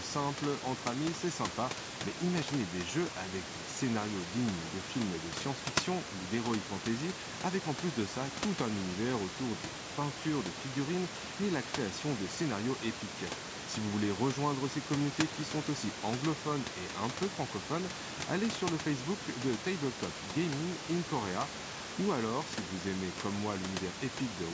simples entre amis, c'est sympa. Mais imaginez des jeux avec des scénarios dignes de films de science-fiction ou d'héroïs fantasy, avec en plus de ça tout un univers autour des peinture de figurines et la création de scénarios épiques. Si vous voulez rejoindre ces communautés qui sont aussi anglophones et un peu francophones, allez sur le Facebook de Tabletop Gaming in Korea, ou alors, si vous aimez comme moi l'univers épique de